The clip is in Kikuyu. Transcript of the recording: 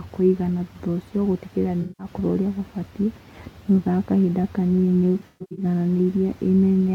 makũigana, gũtigĩrĩra nĩ ĩrakũra ũrĩa gũbatiĩ, thutha wa kahinda kanini nĩ ĩgũkorwo ĩiganĩirie, ina hinya,